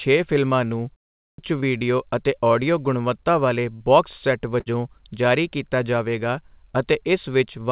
ਛੇ ਫਿਲਮਾਂ ਨੂੰ ਉੱਚ ਵੀਡੀਓ ਅਤੇ ਆਡੀਓ ਗੁਣਵੱਤਾ ਵਾਲੇ ਬਾਕਸ ਸੈੱਟ ਵਜੋਂ ਜਾਰੀ ਕੀਤਾ ਜਾਵੇਗਾ ਅਤੇ ਇਸ ਵਿੱਚ